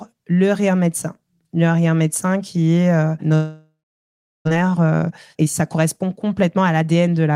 le Rire Médecin. Le Rire Médecin qui est euh, notre partenaire euh, et ça correspond complètement à l'ADN de la